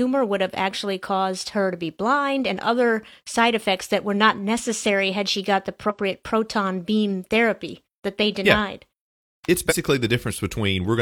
tumor would have actually caused her to be blind and other side effects that were not necessary had she got the appropriate proton beam therapy that they denied yeah. it's basically the difference between we're going